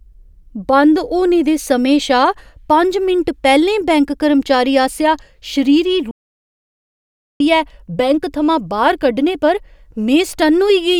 बंद होने दे समें शा पंज मिंट पैह्‌लें बैंक कर्मचारी आसेआ शरीरी मारियै बैंक थमां बाह्‌र कड्ढने पर में सटन्न होई गेई